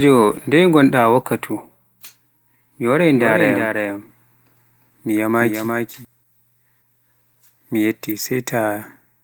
nde gonɗaa waktu, mi warai ndarayam, mi yamaki miyetti sai ta